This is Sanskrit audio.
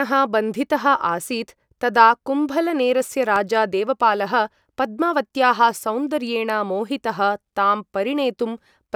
बन्धितः आसीत्, तदा कुम्भलनेरस्य राजा देवपालः, पद्मावत्याः सौन्दर्येण मोहितः तां परिणेतुं